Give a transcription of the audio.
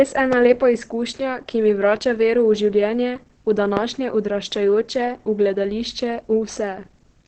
Res ena lepa izkušnja, ki mi vrača vero v življenje, v današnje odraščajoče, v gledališče, v vse.